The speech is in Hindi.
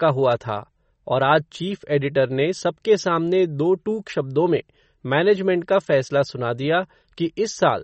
हुआ था, और आज चीफ़ एडिटर ने, सबके सामने दो टूक शब्दों में, मैनेजमेंट का फ़ैसला सुना दिया, कि इस साल,